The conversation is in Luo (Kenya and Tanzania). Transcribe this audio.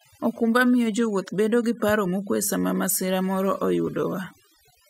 okumba miyo jowuoth bedo gi paro mokuwe sama masira moro oyudowa.